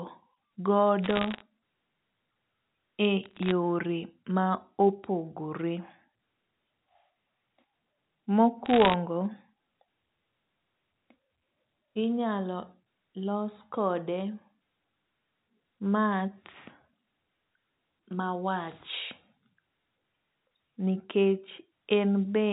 godo e yore ma opogore. Mokwongo inyalo los kode math mawach nikech en